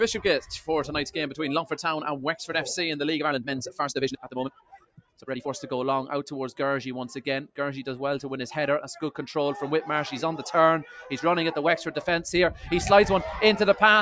Bishopsgate for tonight's game between Longford Town and Wexford FC in the League of Ireland men's first division at the moment. So Brady forced to go long out towards Gurgi once again. Gurgi does well to win his header. That's good control from Whitmarsh. He's on the turn. He's running at the Wexford defence here. He slides one into the path